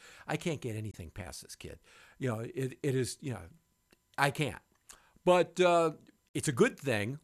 I can't get anything past this kid. You know, it, it is, you know, I can't. But uh, it's a good thing